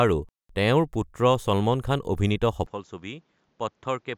আৰু তেওঁৰ পুত্ৰ চলমান খান অভিনীত সফল ছবি পথ্থৰ কে